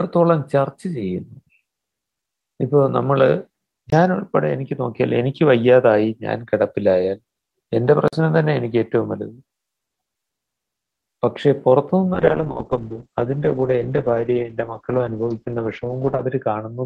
എത്രത്തോളം ചർച്ച ചെയ്യുന്നു ഇപ്പോൾ നമ്മൾ ഞാൻ ഉൾപ്പെടെ എനിക്ക് നോക്കിയാൽ എനിക്ക് വയ്യാതായി ഞാൻ കിടപ്പിലായാൽ എൻ്റെ പ്രശ്നം തന്നെ എനിക്ക് ഏറ്റവും വലുത് പക്ഷേ പുറത്തുനിന്ന് ഒരാൾ നോക്കുമ്പോൾ അതിൻ്റെ കൂടെ എൻ്റെ ഭാര്യയും എൻ്റെ മക്കളും അനുഭവിക്കുന്ന വിഷമവും കൂടെ അവർ കാണുന്നത്